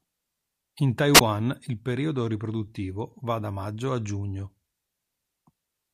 In Taiwan il periodo riproduttivo va da maggio a giugno.